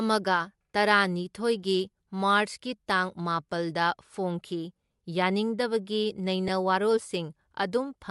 ꯑꯃꯒ ꯇꯔꯥꯅꯤꯊꯣꯢꯒꯤ ꯃꯥꯔꯆꯀꯤ ꯇꯥꯡ ꯃꯥꯄꯜꯗ ꯐꯣꯡꯈꯤ, ꯌꯥꯅꯤꯡꯗꯕꯒꯤ ꯅꯩꯅꯋꯥꯔꯣꯜꯁꯤꯡ ꯑꯗꯨꯝ